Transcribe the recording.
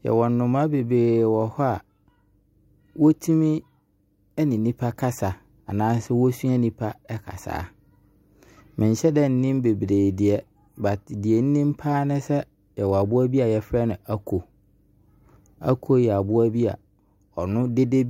yɛwɔ nnomaa bebree wɔ hɔ a, wɔtumi ɛne nipa kasa anaa sɛ wosua nipa kasaa. Menhyɛda nnim bebree deɛ, na deɛ, na deɛ nnim paa ne sɛ, yɛwɔ aboa bi a yɛfrɛ no Ako. Ako yɛ aboa bi a, ɔno, dede